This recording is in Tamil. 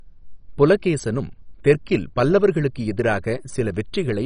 புலகேசனும் தெற்கில் பல்லவர்களுக்கு எதிராக சில வெற்றிகளை